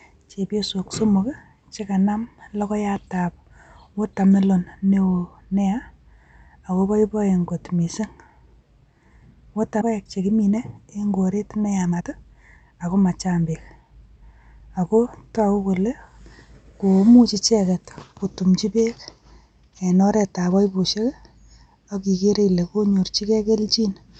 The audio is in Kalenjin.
chepyosok somok kii chekanam lokoiyat ab water melon neo nia ako boiboien kot missing, water lokoek chekimine en koret neyamat tii ako machang beek ako toku kole ko imuch icheket kotumchi beek en oret ab baibushek kii ak ikere ile konyorchi gee keljin